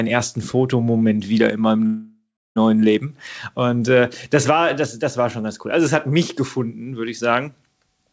ersten Fotomoment wieder in meinem neuen Leben. Und äh, das, war, das, das war schon ganz cool. Also es hat mich gefunden, würde ich sagen.